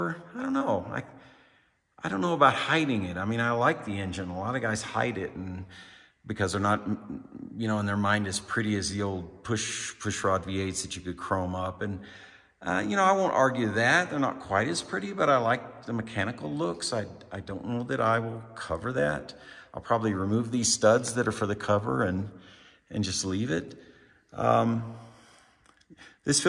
I don't know. I, I don't know about hiding it. I mean, I like the engine. A lot of guys hide it and because they're not, you know, in their mind as pretty as the old push push rod V8s that you could chrome up. And uh, you know, I won't argue that. They're not quite as pretty, but I like the mechanical looks. I, I don't know that I will cover that. I'll probably remove these studs that are for the cover and, and just leave it. Um, this